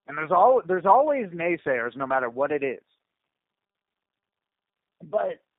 and there's all there's always naysayers no matter what it is. But